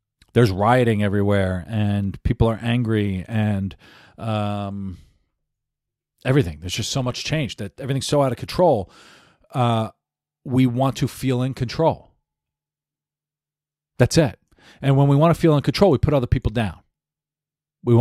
there's rioting everywhere, and people are angry, and um, everything. There's just so much change that everything's so out of control. Uh, we want to feel in control. That's it. And when we want to feel in control, we put other people down. We